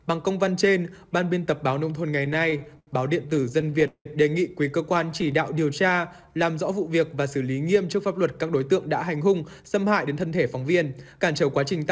bằng công văn trên, Ban biên tập báo nông thôn ngày nay, báo điện tử Dân Việt đề nghị quý cơ quan chỉ đạo điều tra, làm rõ vụ việc và xử lý nghiêm trước pháp luật các đối tượng đã hành hung, xâm hại đến thân thể phóng viên, cản trở quá trình